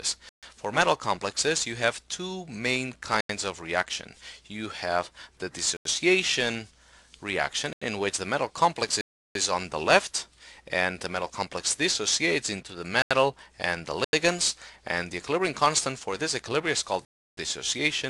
For metal complexes, you have two main kinds of reaction. You have the dissociation reaction, in which the metal complex is on the left, and the metal complex dissociates into the metal and the ligands and the equilibrium constant for this equilibrium is called dissociation